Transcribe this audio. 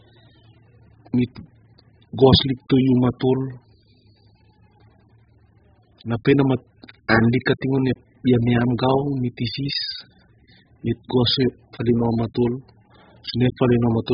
me't gos lik toh hioum matol, na peh na mato an lik kating on ep iamiam gau ap me't malik isis. Me't gosh ep falinon matol, sur na ep falinom matol